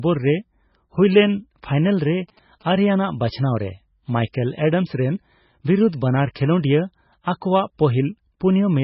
ᱨᱮ ᱦᱩᱭᱞᱮᱱ ᱯᱷᱟᱭᱱᱟᱞ ᱨᱮ ᱟᱨᱮ ᱟᱱᱟᱜ ᱵᱟᱪᱷᱱᱟᱣ ᱨᱮ ᱢᱟᱭᱠᱮᱞ ᱮᱰᱟᱢᱥ ᱨᱮᱱ ᱵᱤᱨᱩᱫ ᱵᱟᱱᱟᱨ ᱠᱷᱮᱞᱚᱰᱤᱭᱟᱹ ᱟᱠᱚᱣᱟᱜ ᱯᱟᱹᱦᱤᱞ ᱯᱩᱱᱭᱟᱹ